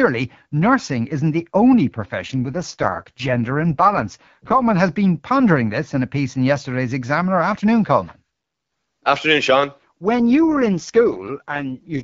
clearly, nursing isn't the only profession with a stark gender imbalance. Colman has been pondering this in a piece in yesterday's Examiner. Afternoon, Colman. Afternoon, Sean. When you were in school and you